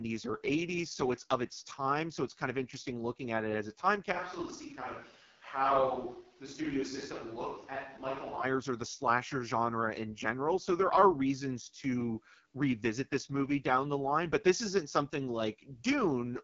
or 80s so it's of its time so it's kind of interesting looking at it as a time capsule to see kind of how the studio system looked at Michael Myers or the slasher genre in general. So there are reasons to revisit this movie down the line, but this isn't something like Dune